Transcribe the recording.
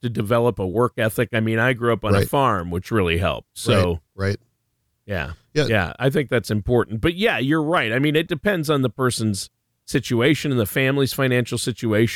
to develop a work ethic. I mean, I grew up on right. a farm, which really helped. So right. right. Yeah. Yeah. Yeah. I think that's important. But yeah, you're right. I mean, it depends on the person's situation and the family's financial situation,